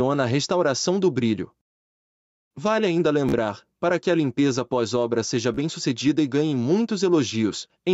a restauração do brilho. Vale ainda lembrar, para que a limpeza pós-obra seja bem-sucedida e ganhe muitos elogios, em